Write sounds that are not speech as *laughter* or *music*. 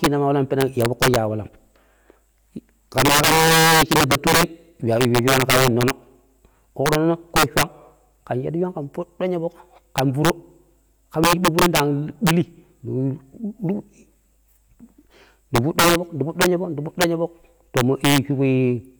chinammo a walam peneg ya foƙƙo shi a walam kuma ƙam ƙan shinna baturem ƙen yu shuran ka nono, uƙƙo nono peneg patton cswang kan fuɗɗon ya foƙƙo ƙa furo ƙam ning shiɓɓa furo nda ɓili *hesitation* ndi fuɗɗon ya foƙndi fuɗɗon ya foƙ ndi fuɗɗon ya foƙ peneg mommo shupu